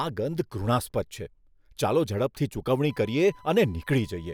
આ ગંધ ઘૃણાસ્પદ છે. ચાલો ઝડપથી ચૂકવણી કરીએ અને નીકળી જઈએ.